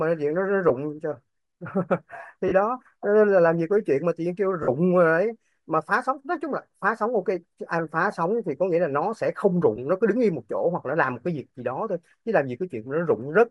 mà nó- chuyện nó, nó rụng thì đó cho nên là làm gì có cái chuyện mà tự nhiên kêu rụng rồi đấy mà phá sóng nói chung là phá sóng ok anh phá sóng thì có nghĩa là nó sẽ không rụng nó cứ đứng yên một chỗ hoặc là làm một cái việc gì đó thôi chứ làm gì có chuyện mà nó rụng rớt